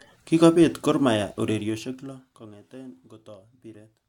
Kikobet Gor mahia orerioshek lo kongetkei ngotoi mpiret.